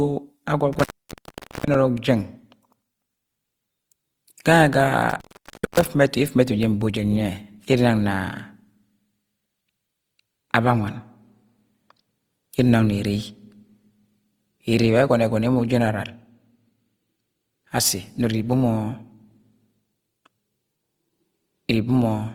Agwagune ọrọk jẹng. gangẹ ga efimi ẹtu yi nbo jẹ nyiẹ yẹ ere nang na Abawan yẹ ere nang na Erei Erei wa ye ẹgọnọ ẹgọn emo generally. asi nọrọ iri ibo mọ iri ibo mọ